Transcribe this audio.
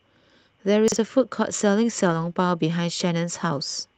there is a food court selling Xiao Long Bao behind Shannen's house